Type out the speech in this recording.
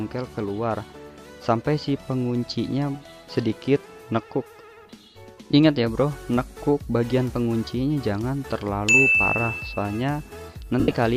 congkel keluar sampai si penguncinya sedikit nekuk Ingat ya bro, nekuk bagian penguncinya jangan terlalu parah soalnya nanti kalian